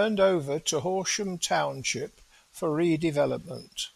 over to Horsham Township for redevelopment.